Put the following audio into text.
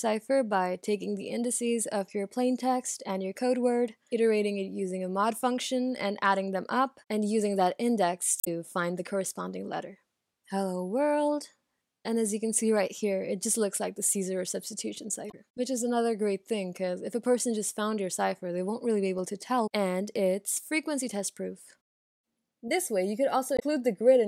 cipher by taking the indices of your plain text and your code word, iterating it using a mod function and adding them up, and using that index to find the corresponding letter. Hello world, and as you can see right here, it just looks like the Caesar substitution cipher, which is another great thing because if a person just found your cipher, they won't really be able to tell, and it's frequency test proof. This way, you could also include the grid in